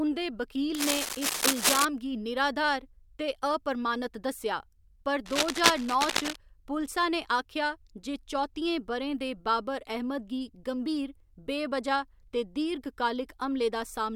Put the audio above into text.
उं'दे वक़ील ने इल्जाम गी निराधार ते अप्रमाणत दस्सेआ, पर दो ज्हार नौ च पुलसा ने आखेआ जे चौतियें ब'रें दे बाबर अहमद गी गंभीर, बेवजह ते दीर्घकालिक हमले दा सामना